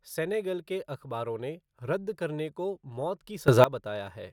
Senegal के अखबारों ने रद्द करने को मौत की सजा बताया है।